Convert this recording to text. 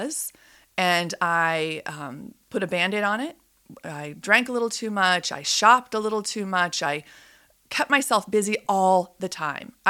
was. And I um, put a band aid on it. I drank a little too much. I shopped a little too much. I kept myself busy all the time.